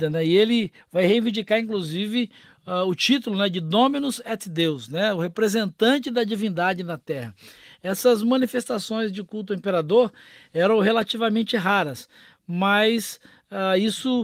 né? E ele vai reivindicar, inclusive, uh, o título né, de Dominus et Deus, né? O representante da divindade na Terra. Essas manifestações de culto ao imperador eram relativamente raras, mas uh, isso